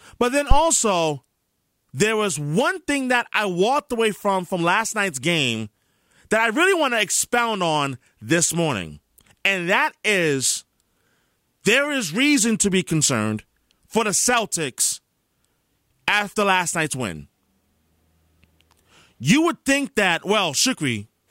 But then also, there was one thing that I walked away from from last night's game that I really want to expound on this morning. And that is there is reason to be concerned for the Celtics after last night's win. You would think that, well, Shukri,